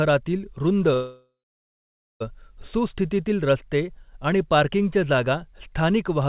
शहरातील रुंद, सुस्थितीतील रस्ते आणि पार्किंगच्या जागा स्थानिक